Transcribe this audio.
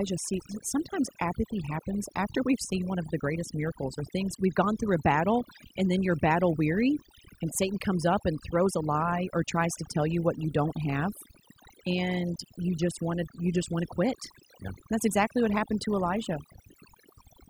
sees sometimes apathy happens after we've seen one of the greatest miracles or things we've gone through a battle and then you're battle weary and Satan comes up and throws a lie or tries to tell you what you don't have and you just want to you just want to quit. Yeah. And that's exactly what happened to Elijah.